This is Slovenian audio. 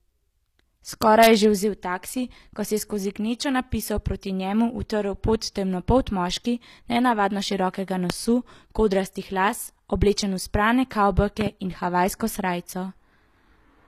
Skoraj je že vzel taksi, ko si je skozi gnečo napisov proti njemu utrl pot temnopolt moški, nenavadno širokega nosu, kodrastih las, oblečen v sprane kavbojke in havajsko srajco.